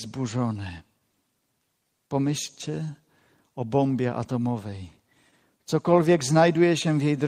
zburzone. Pomyślcie o bombie atomowej. Cokolwiek znajduje się w jej